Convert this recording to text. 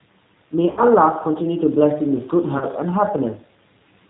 may Allah continue to bless him with good health and happiness